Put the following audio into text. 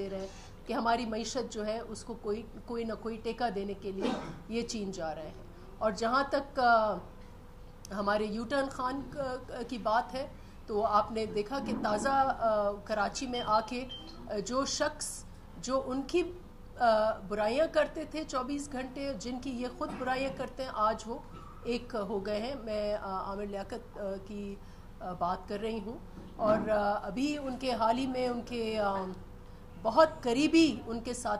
دے رہے ہیں کہ ہماری معیشت جو ہے اس کو کوئی کوئی نہ کوئی ٹیکہ دینے کے لیے یہ چین جا رہے ہیں اور جہاں تک ہمارے یوٹرن خان کی بات ہے تو آپ نے دیکھا کہ تازہ کراچی میں آ کے جو شخص جو ان کی برائیاں کرتے تھے چوبیس گھنٹے جن کی یہ خود برائیاں کرتے ہیں آج وہ ایک ہو گئے ہیں میں عامر لیاقت کی بات کر رہی ہوں اور ابھی ان کے حال ہی میں ان کے بہت قریبی ان کے ساتھی